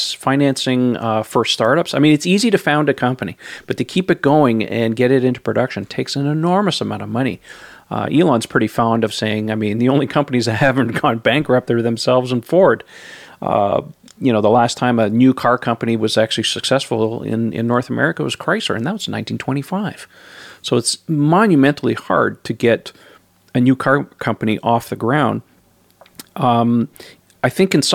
financing uh, for startups. I mean, it's easy to found a company, but to keep it going and get it into production takes an enormous amount of money. Uh, Elon's pretty fond of saying, I mean, the only companies that haven't gone bankrupt are themselves and Ford. Uh, you know, the last time a new car company was actually successful in, in North America was Chrysler, and that was 1925. So it's monumentally hard to get a new car company off the ground um, I think in some